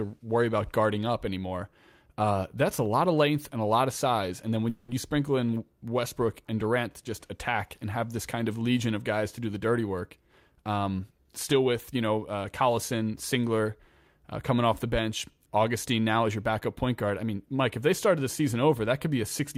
to worry about guarding up anymore. Uh, that's a lot of length and a lot of size. And then when you sprinkle in Westbrook and Durant to just attack and have this kind of legion of guys to do the dirty work, um, still with, you know, uh, Collison, Singler uh, coming off the bench, Augustin now as your backup point guard. I mean, Mike, if they started the season over, that could be a 65